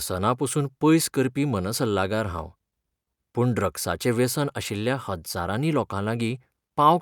व्यसनां पसून पयस करपी मनसल्लागार हांव, पूण ड्रग्साचें व्यसन आशिल्ल्या हज्जारांनी लोकांलागीं पावंक